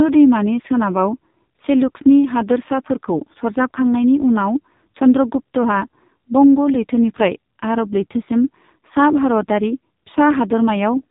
दैमानि सोनाबाव सेलुकसनि हादोरसाफोरखौ सरजाबखांनायनि उनाव, चंद्रगुप्तहा बंग' लैथोनिफ्राय आरब लैथोसिम सा भारतारि फिसा हादोरमायाव